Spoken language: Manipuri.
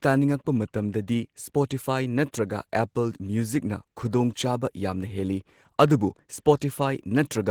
ꯇꯥꯅꯤꯡꯉꯛꯄ ꯃꯇꯝꯗꯗꯤ ꯁ꯭ꯄꯣꯇꯤꯐꯥꯏ ꯅꯠꯇ꯭ꯔꯒ ꯑꯦꯄꯜ ꯃ꯭ꯌꯨꯖꯤꯛꯅ ꯈꯨꯗꯣꯡꯆꯥꯕ ꯌꯥꯝꯅ ꯍꯦꯜꯂꯤ꯫ ꯑꯗꯨꯕꯨ ꯁ꯭ꯄꯣꯇꯤꯐꯥꯏ ꯅꯠꯇ꯭ꯔꯒ